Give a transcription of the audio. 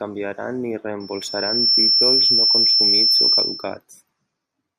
bescanviaran ni reemborsaran títols no consumits o caducats.